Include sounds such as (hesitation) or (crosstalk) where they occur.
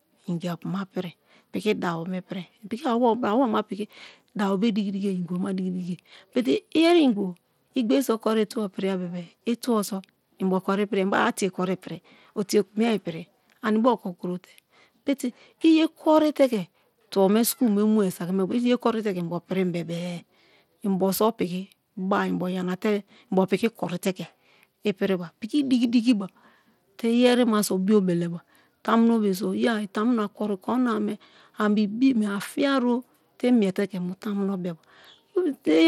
ingiapu ma pirie piki dabome pirie piki awome piki dabo be diki dikie but iyeri ni gibo i gbereso kori itubo piriya bebe-e itobo so inbo kori ipiriyua i beba a tie kori ipiri otie mii ipiribani bo oko kote (hesitation) iyekorite ke tobo me school me mue saki i ye kori te ke inbo pirim bebe-e inbo so piki ba-a inbo yanate inbo piki korite ke ipiriba piki idiki dikiba te iyenaso bio beleba tamunobe so yaa itamu no a kori koriname ani be ibi me a fiero te imiete ke mu tamuno beba (hesitation)